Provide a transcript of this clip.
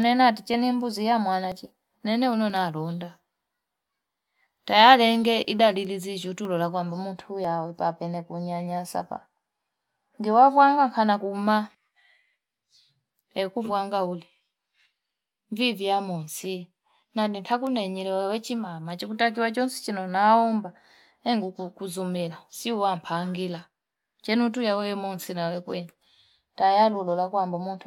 nakunenachi tene mbuzi yamwachi nene unonalunda tayari ne dalili nerora mtu aende kunyanyasa pa, niwavwanga kana kummaa ekuvwanga uli, vivi anosi nani takunenyerewa we chimama kutakiwa chonsi chino naomba engukuzumila si wapangila chenutu wemonsi tayadu we lola kwamba mutu